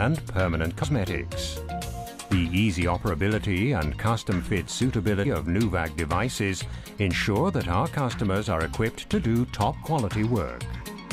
and permanent cosmetics. The easy operability and custom fit suitability of Nouvag devices ensure that our customers are equipped to do top quality work.